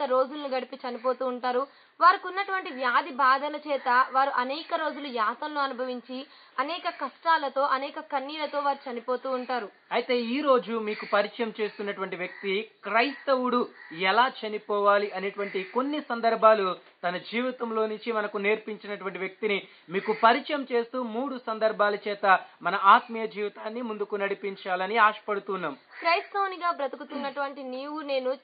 రోజులను గడిపి చనిపోతూ ఉంటారు వారికి ఉన్నటువంటి వ్యాధి బాధల చేత వారు అనేక రోజులు యాతలను అనుభవించి అనేక కష్టాలతో అనేక కన్నీళ్లతో వారు చనిపోతూ ఉంటారు అయితే ఈ రోజు మీకు పరిచయం చేస్తున్నటువంటి వ్యక్తి క్రైస్తవుడు ఎలా చనిపోవాలి అనేటువంటి కొన్ని సందర్భాలు తన జీవితంలో నుంచి మనకు నేర్పించినటువంటి వ్యక్తిని మీకు పరిచయం చేస్తూ మూడు సందర్భాల చేత మన ఆత్మీయ జీవితాన్ని ముందుకు నడిపించాలని ఆశపడుతున్నాం క్రైస్తవునిగా బ్రతుకుతున్నటువంటి నీవు నేను